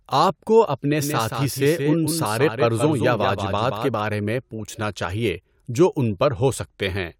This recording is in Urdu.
آپ کو اپنے ساتھی سے ان سارے قرضوں یا واجبات کے بارے میں پوچھنا چاہیے جو ان پر ہو سکتے ہیں۔